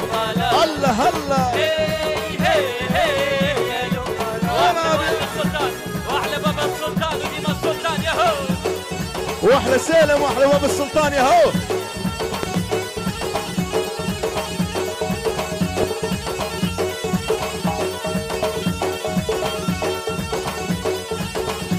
الله الله واحلى السلطان السلطان واحلى سالم واحلى باب السلطان يا هو